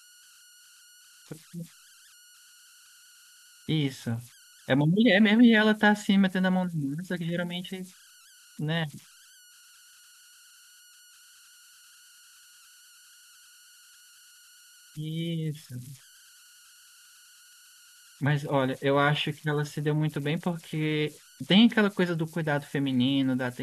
Isso. É uma mulher mesmo e ela tá assim metendo a mão na massa, que geralmente, né? Isso. Mas olha, eu acho que ela se deu muito bem porque tem aquela coisa do cuidado feminino, da